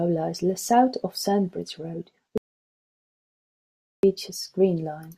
lies south of Sandbridge road, which Beach's Green Line.